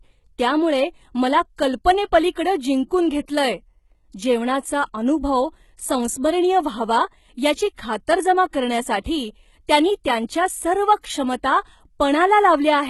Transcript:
त्यामुळे मला कल्पनेपलीकडं जिंकून घेतलंय, जेवणाचा अनुभव संस्मरणीय व्हावा याची खातरजमा करण्यासाठी त्यांनी त्यांच्या सर्व क्षमता पणाला लावल्या